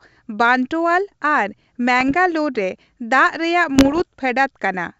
ᱵᱟᱱᱴᱳᱣᱟᱞ ᱟᱨ ᱢᱮᱝᱜᱟᱞᱳᱨ ᱨᱮ ᱫᱟᱜ ᱨᱮᱭᱟᱜ ᱢᱩᱲᱩᱫ ᱯᱷᱮᱰᱟᱫ ᱠᱟᱱᱟ ᱾